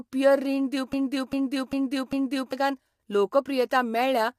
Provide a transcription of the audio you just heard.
pier रीण दिवपी वेगान लोकप्रियता मेळ्ळ्या